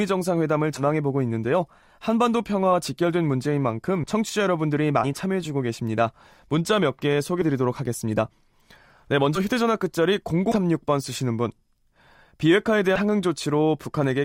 정상회담을 전망해 보고 있는데요. 한반도 평화와 직결된 문제인 만큼 청취자 여러분들이 많이 참여해주고 계십니다. 문자 몇 개 소개해드리도록 하겠습니다. 네, 먼저 휴대전화 끝자리 0036번 쓰시는 분. 비핵화에 대한 상응 조치로 북한에게